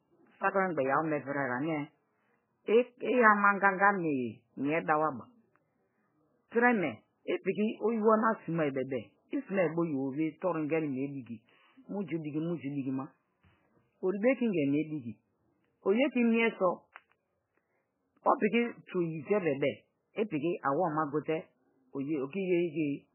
saki mengba iyawome piri ari ane iya mangaga mieye mie dawaba tireme ipiki oyibo na simaibebe isime oyibobe toru ingeri mie diki munju diki munju dikima oribekinge mie diki oye ke imie so opiki tubo iyitebebe ipiki oke iyeye goye-goye